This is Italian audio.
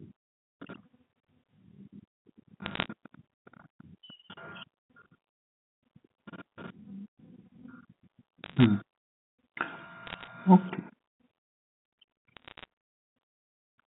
Ok.